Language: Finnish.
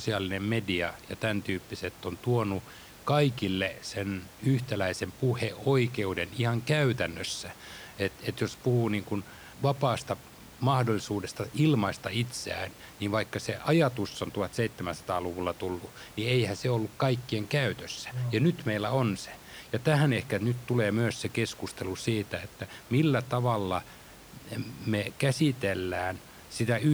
sosiaalinen media ja tämän tyyppiset on tuonut kaikille sen yhtäläisen puheoikeuden ihan käytännössä. Että et jos puhuu niin kuin vapaasta mahdollisuudesta ilmaista itseään, niin vaikka se ajatus on 1700-luvulla tullut, niin eihän se ollut kaikkien käytössä. No. Ja nyt meillä on se. Ja tähän ehkä nyt tulee myös se keskustelu siitä, että millä tavalla me käsitellään sitä